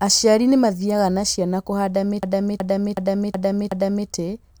Aciari nĩ mathiaga na ciana kũhanda mĩtĩ